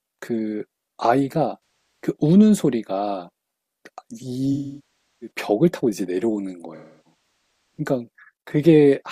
그 아이가 그 우는 소리가 이 벽을 타고 이제 내려오는 거예요. 그러니까 그게